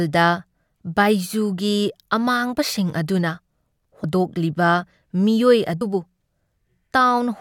ꯕꯥꯏꯖꯨꯒꯤ ꯑꯃꯥꯡꯕꯁꯤꯡ ꯑꯗꯨꯅ ꯍꯣꯗꯣꯛꯂꯤꯕ ꯃꯤꯑꯣꯢ ꯑꯗꯨꯕꯨ ꯇꯥꯎꯟꯍꯣꯜ